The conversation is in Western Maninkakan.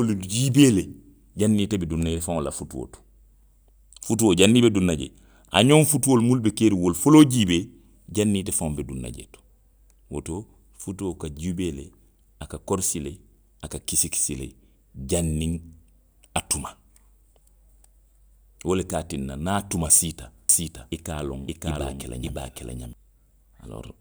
le jiibee le janniŋ ite be duŋ na ifaŋo la futuo to. Futuo, janniŋ i be duŋ na jee, a ňoŋ futuolu munnu be keeriŋ. wolu foloo jiibee, janniŋ ite faŋo be duŋ na jee to. Woto, futuo ka juubee le, a ka korosi le. a ka kisi kisi le janniŋ a tuma. Wo le ka a tinna niŋ a tu ma siita. i ka a loŋ i be a ke la ňaamiŋ na, aloori